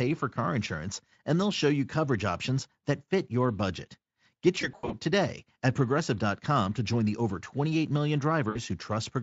pay for car insurance, and they'll show you coverage options that fit your budget. Get your quote today at progressive.com to join the over 28 million drivers who trust